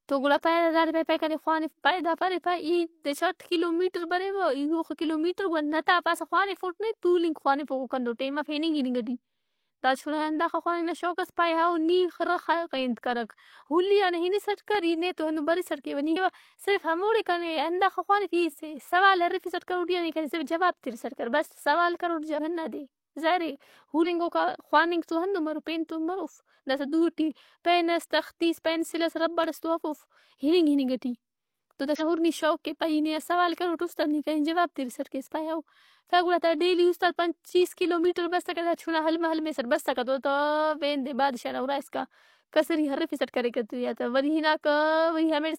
توگڑا پائہہ دا گھنٹہ ئے کنے خوانِف۔ پائہہ دا پارے پائہہ ای دچہ اٹ کلو میٹربریوہ۔ اوخہ کلو میٹر گڑا نت آ پاسہ خوانِفوٹ نے۔ تولِنگ خوانفوکو کن تو ٹیم اف ہِننگ ہِننگ ئٹی۔ دا چُنا ئے ہنداخہ خواننگ نا شوق اس پائہہ او نی خرّہ خہ- غائے انت کرک ہُلی آ نے ہِنِسَٹ کر ای نے تو ہندن برِسٹ کیوہ۔ نی کیوہ۔ صرف ہموڑے کنے ہنداخہ خوانِف ای سہ- سوال ہرّفِسٹ کروٹ ای آن نے نی کنے صرف جواب تِرِسٹ کر۔ بس سوال کروٹ ہنّاد اے۔ ظاہر اے آخرِّنگوکا خواننگ تو ہندن مرو پین تومروف۔ داسادوٹی پَین ئس، تختِیس، پینسل ئس، ربڑئس تو ہرفوف ہِننگ ہِننگ ئٹی۔ تو دا ہُر نی شوق اے پائہہ ای نے آن سوال کروٹ اُست آن نی کنے جواب تِرسٹ کیس۔ پائہہ گُڑا دا ڈیلی اُستاد پچّیس کلو میٹر بسّکہ دا چنا ہلمہ ہلمہ سیٹ بسکہ اوڑتو اوار ایندے بادشاہ نا اُرا اِسکا کسری ہرفسٹ کریکہ تو ای آن تہ۔ وری ہِناکہ وری ہمیڑِسکا